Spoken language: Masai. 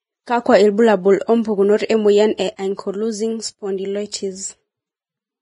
Kakwa ilbulabul opukunoto emoyian e Ankylosing spondylitis?